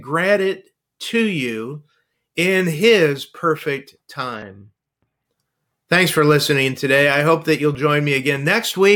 grant it to you in His perfect time. Thanks for listening today. I hope that you'll join me again next week.